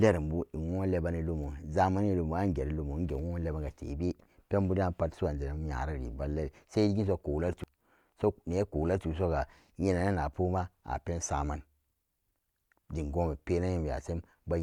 lerumbu nwon lebani lumo zamane lumo angeri lumo nge nwon lebanga tebe penbu da'on pat su'an deran nyarari vallari sai dai ginso kolatu so ne kolatu soga nyenana napoma apen saman dimgo'on be penan nyam yatem